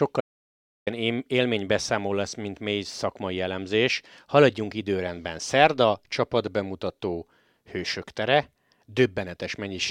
sokkal ilyen élménybeszámoló lesz, mint mély szakmai elemzés. Haladjunk időrendben. Szerda, csapatbemutató, hősök tere, döbbenetes mennyiségű